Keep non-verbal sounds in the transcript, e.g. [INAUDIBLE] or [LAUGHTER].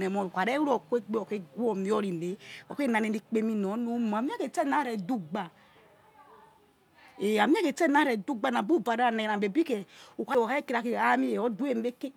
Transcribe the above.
emoh re ukha ru ror quegebe or guomie ori ney okhe na ne ni emi na onu mor ami eh khe etsena re di ugba [NOISE] eh ami ekhe etse na re du ugba na bu vare ha na yara may be khe who kha yo wa okha re kira amie odu ikpeghor